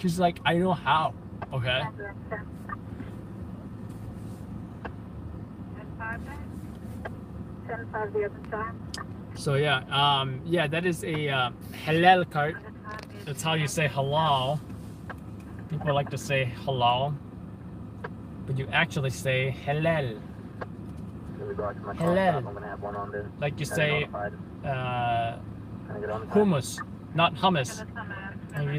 cuz like I know how, okay? So yeah, um, yeah, that is a uh, halal cart. That's how you say halal. People like to say halal but you actually say Hellel. Halal. like you say uh, hummus, not hummus. And you